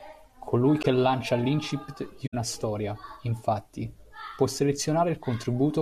Colui che lancia l'incipit di una storia, infatti, può selezionare il contributo